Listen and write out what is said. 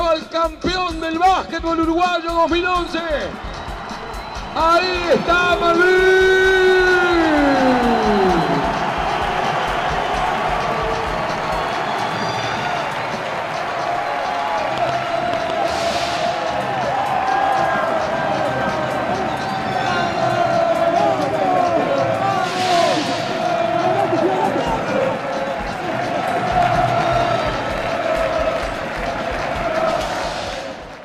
al campeón del básquetbol uruguayo 2011. Ahí está Marvin.